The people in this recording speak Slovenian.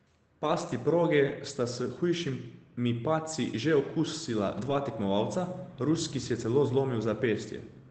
Pasti proge sta s hujšimi padci že okusila dva tekmovalca, ruski si je celo zlomil zapestje.